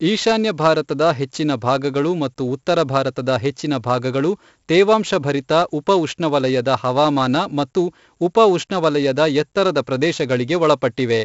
ಈಶಾನ್ಯ ಭಾರತದ ಹೆಚ್ಚಿನ ಭಾಗಗಳು ಮತ್ತು ಉತ್ತರ ಭಾರತದ ಹೆಚ್ಚಿನ ಭಾಗಗಳು ತೇವಾಂಶಭರಿತ ಉಪಉಷ್ಣವಲಯದ ಹವಾಮಾನ ಮತ್ತು ಉಪಉಷ್ಣವಲಯದ ಎತ್ತರದ ಪ್ರದೇಶಗಳಿಗೆ ಒಳಪಟ್ಟಿವೆ.